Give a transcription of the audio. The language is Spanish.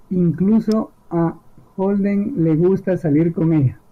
incluso a Holden le gusta salir con ella.